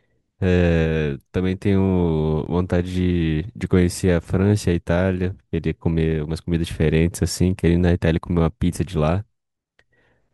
É, também tenho vontade de, de conhecer a França e a Itália. Queria comer umas comidas diferentes, assim. Queria ir na Itália comer uma pizza de lá.